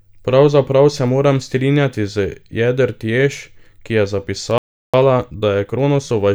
Pravzaprav se moram strinjati z Jedrt Jež, ki je zapisala, da je Kronosova